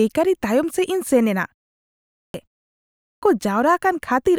ᱵᱮᱠᱟᱨᱤ ᱛᱟᱭᱚᱢ ᱥᱮᱡᱽ ᱤᱧ ᱥᱮᱱ ᱮᱱᱟ ᱠᱚ ᱡᱟᱣᱨᱟ ᱟᱠᱟᱱ ᱠᱷᱟᱹᱛᱤᱨ